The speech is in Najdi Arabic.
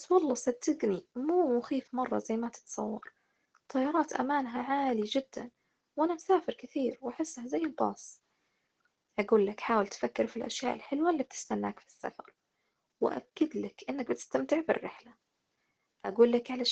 والله صدجني مو مخيف مرة زي ما تتصور الطيارات أمانها عالي جدًا، وأنا مسافر كثير وأحسها زي الباص، أجولك حاول تفكر في الأشياء الحلوة اللي بتستناك في السفر، وأأكدلك إنك بتستمع بالرحلة، أجولك على